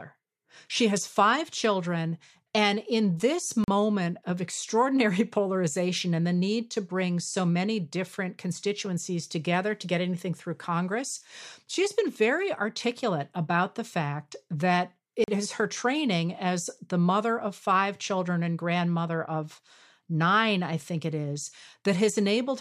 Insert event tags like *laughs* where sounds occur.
she has five children. And in this moment of extraordinary *laughs* polarization and the need to bring so many different constituencies together to get anything through Congress, she's been very articulate about the fact that it is her training as the mother of five children and grandmother of nine, I think it is, that has enabled